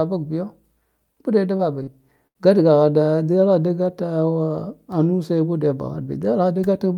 bag biyo ngude da babi gat gaha da diyane da gata a nuse ngude